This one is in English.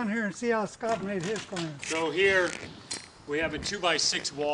here and see how Scott made his corner. So here we have a two by six wall